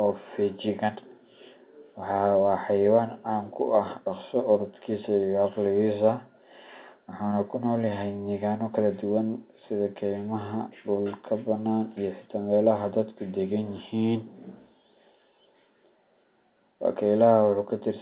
oo feejigan. Waa xayawaan caan ku ah dhaqso orodkiisa iyo caqligiisa, wuxuuna ku nool yahay deegaano kala duwan sida kaymaha, dhulka bannaan, iyo xitaa meelaha dadku deggan yihiin. Bakaylaha wuxuu ka tirsan